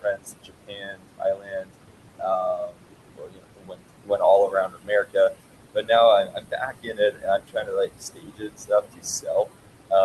friends Japan Thailand um well, you know went went all around America but now I, I'm back in it and I'm trying to like stage it and stuff to sell